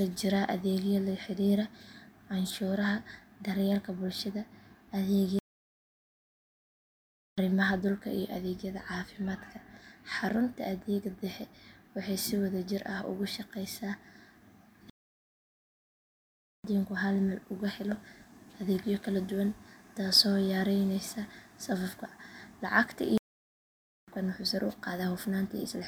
jira adeegyo la xiriira canshuuraha, daryeelka bulshada, adeegyada arrimaha dhulka iyo adeegyada caafimaadka. Xarunta adeegga dhexe waxay si wada jir ah ugu shaqeysaa muwaadinku hal meel uga helo adeegyo kala duwan taasoo yareynaysa safafka, lacagta iyo Habkani wuxuu sare u qaadaa hufnaanta iyo isla